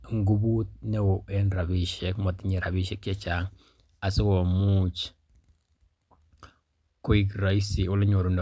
ngubut neo en rabishek, motinye rabishek che chang asikomuch koik rahisi ole nyorundo